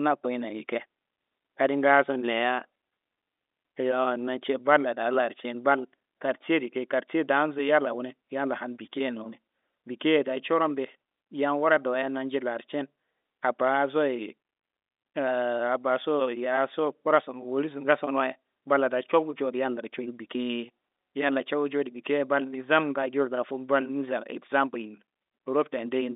na koyina yike, adi ngaaso leyeiya, yowo nanco balla daa larcen, bal kartiyero yike, kartiye daanso yalla wune, yalla hal bikeyenna wune, bikeyeiya daa corom be yam wura dowuyiya nanje larcen. Abaásoyi, abaáso, yaáso, kuraso, woliso, ngaason wayi, balla daa cofu codu yallaro codu bikeyei, yalla cofu codu bikeyei, bal nizamnga jewuro graf, fut bal mizan exzampul. Eropia ndeyi,